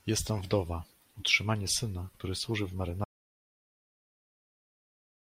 "Jestem wdowa, utrzymanie syna, który służy w marynarce,